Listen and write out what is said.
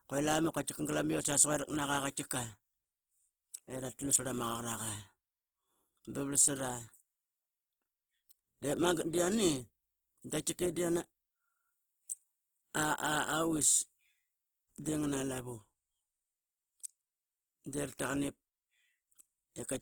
quie lamuk glama yias tkiqa que raqanaqa qatkiqa talu sarama qaqaraqa ba qa. tkiqa que parsara. Dep magat dia ne de qatike dia auis de ngna lavu de rataqan